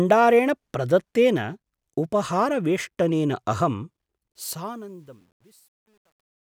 पेन्भण्डारेण प्रदत्तेन उपहारवेष्टनेन अहं सानन्दं विस्मितः अभवम्।